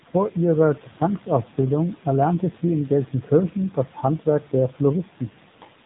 Vor ihrer Gesangsausbildung erlernte sie in Gelsenkirchen das Handwerk der Floristen.